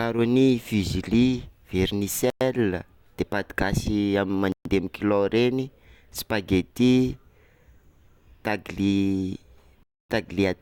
macaroni, fusilli, vermicelle, de paty gasy mande amin'ny kilao reny, spaghetti, tagli- tagliatelle.